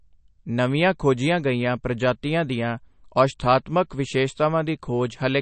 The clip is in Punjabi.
ਨਵੀਂਆਂ ਖੋਜੀਆਂ ਗਈਆਂ ਪ੍ਰਜਾਤੀਆਂ ਦੀਆਂ ਔਸ਼ਧਾਤਮਕ ਵਿਸ਼ੇਸ਼ਤਾਵਾਂ ਦੀ ਖੋਜ ਹਾਲੇ